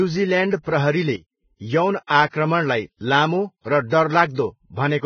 New Zealand प्रहरीले यौन आक्रमणलाई 'लामो र डरलाग्दो' भनेको